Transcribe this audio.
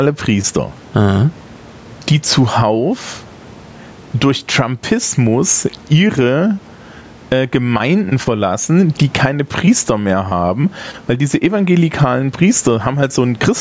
Priester, mhm. die zuhauf durch Trumpismus ihre äh, Gemeinden verlassen, die keine Priester mehr haben, weil diese evangelikalen Priester haben halt so einen